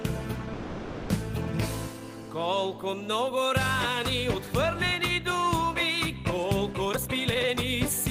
Колко много рани, отхвърлени думи, колко разпилени си